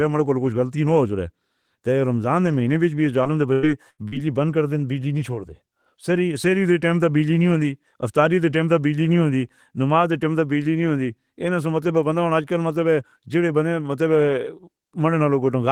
ہے کے رمضان دے مہینے وچ وچ بچے بجلی بند کر دے، بجلی نہیں چھوڑ دے سر سر اِس ٹائم پے بجلی نہیں ہوندی افطاری دی ٹائم پے بجلی